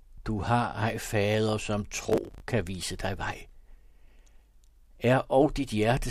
du har ej fader, som tro kan vise dig vej. Er og dit hjerte